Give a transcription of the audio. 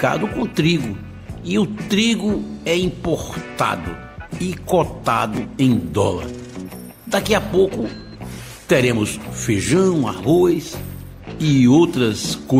com trigo e o trigo é importado e cotado em dólar. Daqui a pouco teremos feijão, arroz, e outras coisas